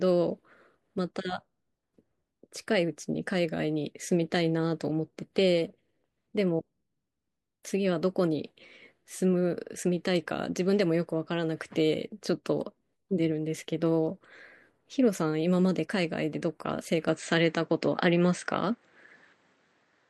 ど、また近いうちに海外に住みたいなと思ってて、でも次はどこに住む、住みたいか自分でもよくわからなくて、ちょっと住んでるんですけど、ヒロさん、今まで海外でどっか生活されたことありますか